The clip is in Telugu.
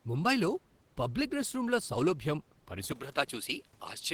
ముంబైలో పబ్లిక్ రెస్ట్రూమ్ల సౌలభ్యం, పరిశుభ్రత చూసి ఆశ్చర్యమేసింది.